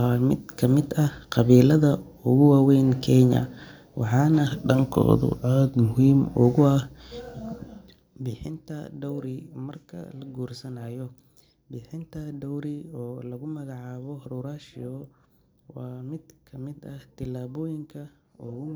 mid ka mid ah qabiilada ugu waaweyn Kenya, waxaana dhaqankooda aad muhiim ugu ah bixinta dowry marka la guursanayo. Bixinta dowry oo lagu magacaabo "ruracio" waa mid ka mid ah tallaabooyinka ugu